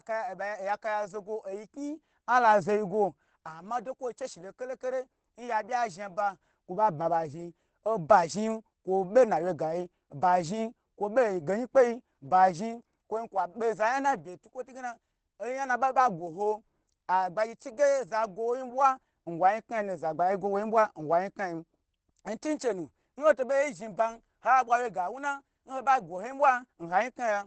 oba eya kaya zogo oyi kni ala zoyi gwa ama ado, kwo che shi lo kele kele nya byi zhni ba kwo ba bma ba zhni oba zhni kwo he be na wye ga yi ba zhni kwo be ngeyi kpeyi ba zhni kwo zhni kwa be za yan na be ntukwo tu ngama iyan na biba gwo ho ghbagyi chige za gwo wo yin dwa na yinkna yina, zagbayi gwo wo yin bwa n wa yinkna yina, zagbayi gwo wo yin bwa n wa yinkna yi nu ntunchei nu nhoto boi zhni ba nha bwa wye ga wuna nho ba gwo hoyi bwa nhayinkaya.